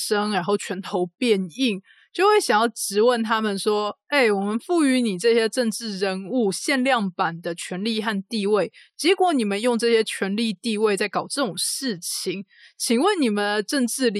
升，然后拳头变硬。就会想要质问他们说：“哎，我们赋予你这些政治人物限量版的权利和地位，结果你们用这些权利地位在搞这种事情，请问你们政治理